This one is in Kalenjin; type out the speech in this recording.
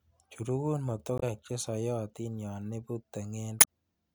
Churugun motokoik chesoiyotin yon ibute ng'endek.